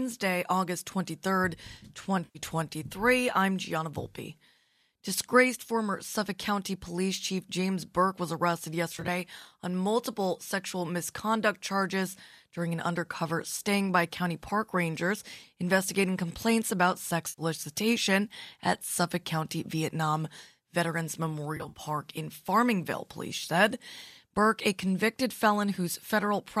Wednesday, August 23rd, 2023, I'm Gianna Volpe. Disgraced former Suffolk County Police Chief James Burke was arrested yesterday on multiple sexual misconduct charges during an undercover sting by county park rangers investigating complaints about sex solicitation at Suffolk County Vietnam Veterans Memorial Park in Farmingville, police said. Burke, a convicted felon whose federal